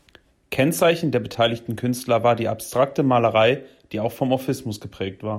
Kennzeichen der beteiligten Künstler war die Abstrakte Malerei, die auch vom Orphismus geprägt war.